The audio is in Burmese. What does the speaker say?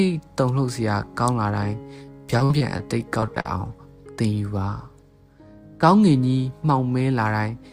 တ်တုံလှုပ်စရာကောင်းလာတိုင်းပြောင်းပြန်အသိကောက်တတ်အောင်သင်ယူပါကောင်းငင်ကြီးမှောင်မဲလာတိုင်း